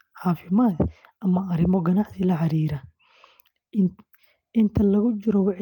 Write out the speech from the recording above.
caafimaad, ama arrimo ganacsi la xiriira. Inta lagu jiro